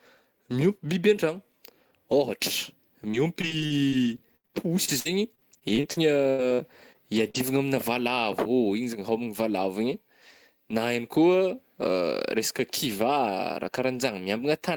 miompy biby an-tragno ôhatra miompy posy zegny entigna ah iadivagna aminah valavo ôh, igny zany hômagna valavo igny, na ihany koa resaka kivà raha karahan'jagny miambigna